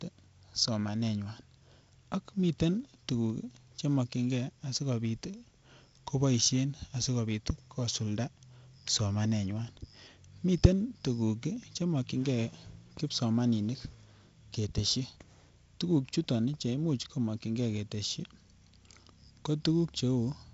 somanenywan, ak miten tuguk che mokyingee asikopit ii koboishen asikopit kosulda somanenywan. Miten tuguk ii che mokyingee kipsomaninik keteshi tuguk choton che imuch ko mokyingee keteshi ko tuguk che uu